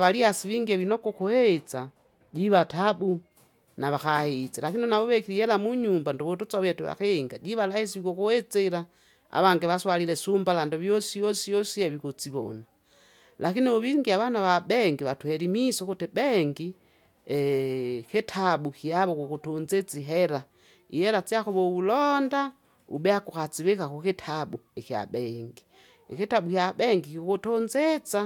valiya sivivingye vinogo kuhetsa, jivatabu, na vahahitse lakini na uve kuyela munyumba ndo wututsovye tu vahenga jiva lahisi kuhuetsila, avangi vaswalile sumbala ndovyosi- osi- osye vihutsiwo, lakini we vingye vanu va bengi vatwelimisu hutebenki, hitabu hyawo wuwutunzitsi hela, ihela tsaho wewulonda, ubyagu hatsiviga huhitabu ihya benki, ihitabu hya benki hiutunzitsa,